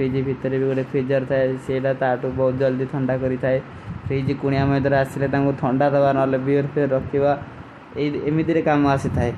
ଫ୍ରୀଜୀ ଭୀତରୀ ଭୀଗୋଡେ ଫ୍ରୀଜର ଥାଈ, ଶେଲା ତାଥୋ ବୋଧ ଜଲ୍ଦୀ। ଧନ୍ଡା କରୀ ତାଈ ଫ୍ରୀଜ କୁଣିଯା ମେଂ ଅଚ୍ଛେଲେ ତାଂଗୋ ଥୌନ୍ଡା ଦବା ନାଲ ବୀଵର ଫେର ରୋଖେବା ଇମୀ ଦେରେ କାମ ଆସେ ଥାଈ।